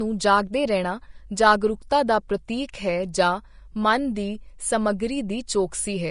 ਨੂੰ ਜਾਗਦੇ ਰਹਿਣਾ ਜਾਗਰੂਕਤਾਦਾ ਪ੍ਰਤੀਕ ਹੈ ਜਾਂ ਮਨ ਦੀ ਸਮੱਗਰੀ ਦੀ ਚੌਕਸੀ